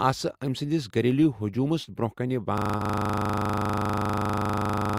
آسہٕ امہِ سندِس گھریلوٗ ہجوٗمس برونہہ كِنہِ